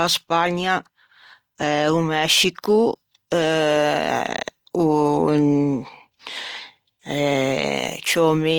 Spagna o Mescico, ciù o